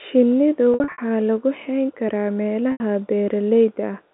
Shinnida waxa lagu hayn karaa meelaha beeralayda ah.